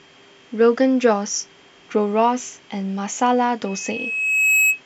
Rogan Josh Gyros and Masala Dosa